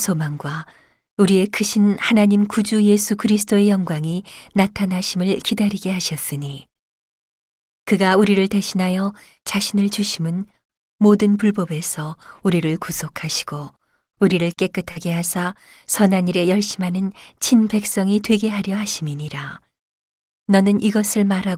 소망과 우리의 크신 하나님 구주 예수 그리스도의 영광이 나타나심을 기다리게 하셨으니 그가 우리를 대신하여 자신을 주심은 모든 불법에서 우리를 구속하시고 우리를 깨끗하게 하사 선한 일에 열심하는 친백성이 되게 하려 하심이니라. 너는 이것을 말하고